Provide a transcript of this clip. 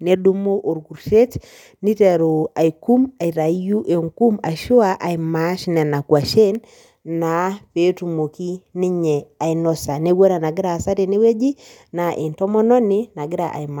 Nedumu olkurret neiteru aikum aitayu enkum ashu aimaash nena kuashin naa peetumoki ninye ainosa. Neaku ore enagiraasa tenewueji naa entomononi nagira aimaash